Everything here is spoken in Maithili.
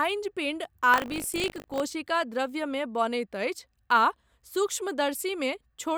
हाइन्ज पिंड आरबीसीक कोशिकाद्रव्यमे बनैत अछि आ सूक्ष्मदर्शीमे छोट